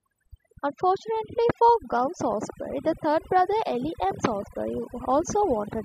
Unfortunately for Gove Saulsbury, the third brother, Eli M. Saulsbury also wanted